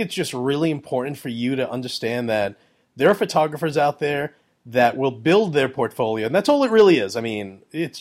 it's just really important for you to understand that there are photographers out there that will build their portfolio. And that's all it really is. I mean, it's